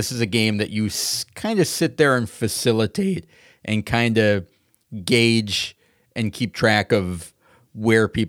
is a game that you s- kind of sit there and facilitate and kind of gauge and keep track of where people